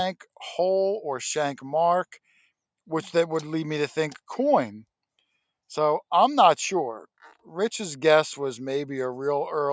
hole or shank mark, which that would lead me to think coin. So I'm not sure. Rich's guess was maybe a real